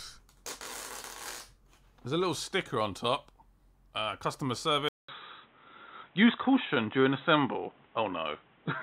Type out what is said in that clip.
There's a little sticker on top. Uh, customer service. Use caution during assemble. Oh no.